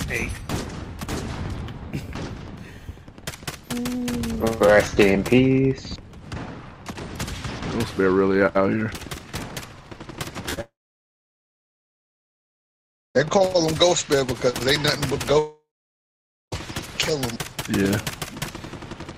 eight. Rest in peace. Ghost Bear really out here. Hey, They call them Ghost Bear because they ain't nothing but ghosts Kill them. Yeah.